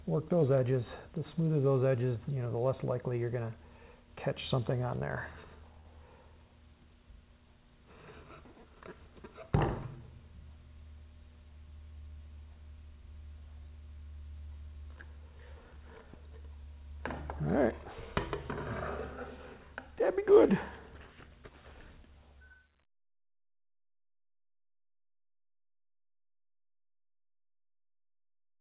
Work those edges. The smoother those edges, you know, the less likely you're going to catch something on there. All right. That'd be good.